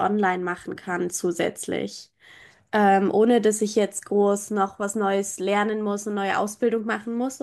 online machen kann zusätzlich ähm, ohne dass ich jetzt groß noch was Neues lernen muss und neue Ausbildung machen muss